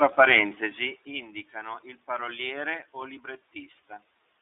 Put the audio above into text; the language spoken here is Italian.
parentesi indicano il paroliere o librettista.